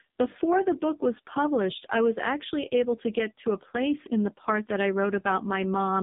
Before the book was published, I was actually able to get to a place in the part that I wrote about my mom